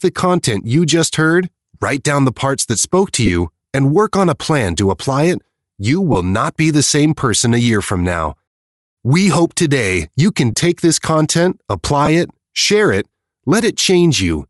the content you just heard, write down the parts that spoke to you, and work on a plan to apply it, you will not be the same person a year from now. We hope today you can take this content, apply it, share it, let it change you,